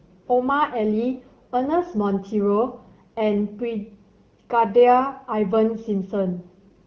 Omar Ali Ernest Monteiro and Brigadier Ivan Simson